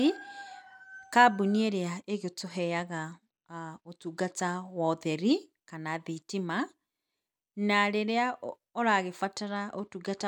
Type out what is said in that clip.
kambuni ĩrĩa ĩgĩtũheaga ũtungata wa ũtheri kana thitima, na rĩrĩa ũrabatara ũtungata